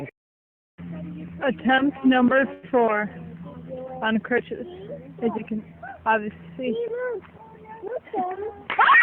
Attempt number four on crutches, as you can obviously see. they